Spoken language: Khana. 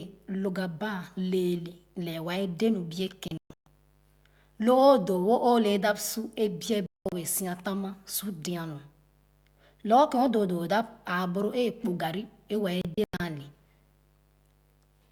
loy gaba lɛɛrɛ lɛh wɛɛ de nu bie ken lor lo oo doo wo o le da si a biɛ ba o bee sia tam su dee nu lorgor ken o doo doo oda aa boro e kpo garri e wɛɛ de naa le